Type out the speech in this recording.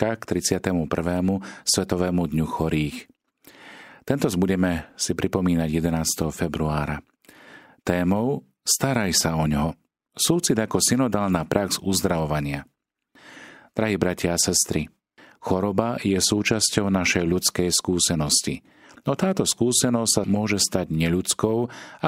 k 31. Svetovému dňu chorých. Tento budeme si pripomínať 11. februára. Témou Staraj sa o ňo. Súcit ako synodálna prax uzdravovania. Drahí bratia a sestry, choroba je súčasťou našej ľudskej skúsenosti – No táto skúsenosť sa môže stať neľudskou,